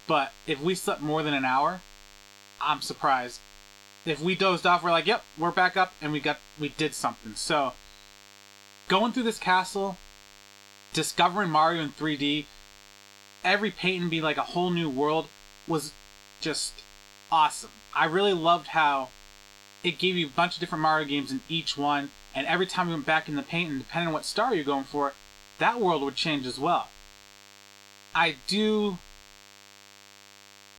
But if we slept more than an hour, I'm surprised. If we dozed off, we're like, yep, we're back up and we got we did something. So going through this castle, discovering Mario in 3D, every painting be like a whole new world was just awesome. I really loved how it gave you a bunch of different Mario games in each one, and every time you went back in the paint, and depending on what star you're going for, that world would change as well. I do